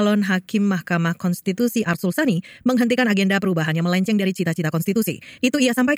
calon hakim Mahkamah Konstitusi Arsul Sani menghentikan agenda perubahan yang melenceng dari cita-cita konstitusi. Itu ia sampaikan